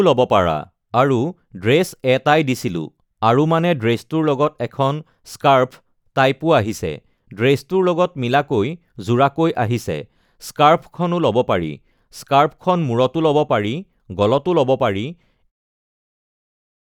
ল'ব পাৰা আৰু ড্ৰেছ এটাই দিছিলোঁ আৰু মানে ড্ৰেছটোৰ লগত এখন স্কাৰ্ফ টাইপো আহিছে ড্ৰেছটোৰ লগত মিলাকৈ যোৰাকৈ আহিছে স্কাৰ্ফখনো ল'ব পাৰি স্কাৰ্ফখন মূৰতো ল'ব পাৰি গলটো ল'ব পাৰি এনেকৈ ধুনীয়াকৈ মানে